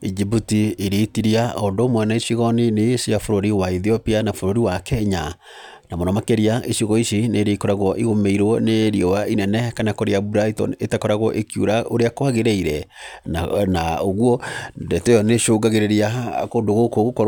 Djibouti, Eritriea, o ũndũ ũmwe na icigo nini cia bũrũri wa Ethiopia na bũrũri wa Kenya. Na mũno makĩria icigo ici nĩ irĩa ikoragwo igũmĩirwo nĩ riũa inene, kana kũrĩa mbura ĩtakoragwo ĩkiura ũrĩa kwagĩrĩire. Na ũguo, ndeto ĩyo nĩ ĩcũngagĩrĩria kũndũ gũkũ gũkorwo